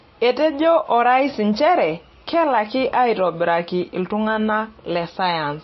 Etejo orais nchere kelalki aitobiraki iltung'ana le sayansi.